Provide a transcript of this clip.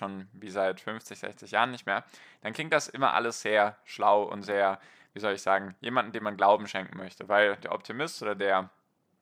schon wie seit 50, 60 Jahren nicht mehr, dann klingt das immer alles sehr schlau und sehr wie soll ich sagen, jemanden, dem man Glauben schenken möchte. Weil der Optimist oder der